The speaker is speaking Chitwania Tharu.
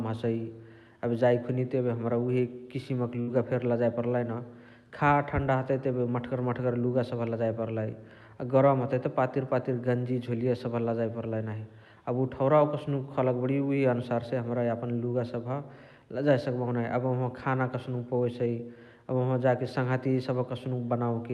हसइ । एबे जाए खुनिय त हमरा एबे उहे किसिमक लुगा फेरी लजए पर्लाई न । खा ठन्डा हतइ त एबे मठगर मठगर लुगा सबह लजाए पर्लाई । अ गरम हतइ त पातिर पातिर गन्जी झोलिय सबह लजाए पर्लाई नाही । एबे उ ठउरावा कस्नुक खलक बणिय उहे अनुसार्से हमरा यापन लुगा सबह लजाए सकबाहु नाही । एबे ओहवा खान कसनुक पवेसइ । एबे वहाँवा जाके सङहाती कस्नुक बनवके